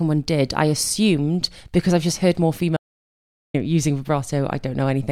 one did, I assumed because I've just heard more female know, using vibrato. I don't know anything,